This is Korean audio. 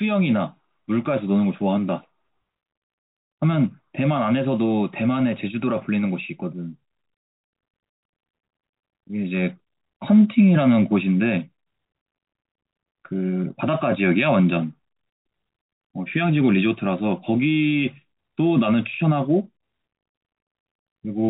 수영이나 물가에서 노는 걸 좋아한다 하면 대만 안에서도 대만의 제주도라 불리는 곳이 있거든. 이게 이제 컨팅이라는 곳인데 그 바닷가 지역이야 완전 어, 휴양지고 리조트라서 거기도 나는 추천하고